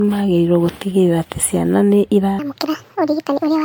magĩrĩirũo gũtigĩrĩra atĩ ciana nĩ iramũkĩra ũrigitani ũrĩa